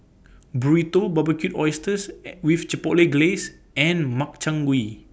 Burrito Barbecued Oysters and with Chipotle Glaze and Makchang Gui